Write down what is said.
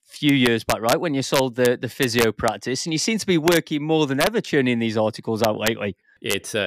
few years back, right? When you sold the the physio practice, and you seem to be working more than ever, churning these articles out lately it's uh,